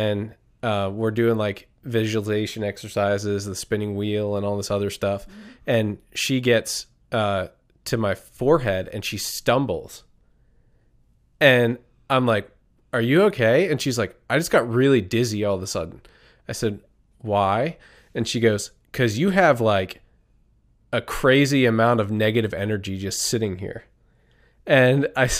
and uh, we're doing like visualization exercises, the spinning wheel, and all this other stuff. Mm-hmm. And she gets uh, to my forehead and she stumbles. And I'm like, Are you okay? And she's like, I just got really dizzy all of a sudden. I said, Why? And she goes, Because you have like a crazy amount of negative energy just sitting here. And I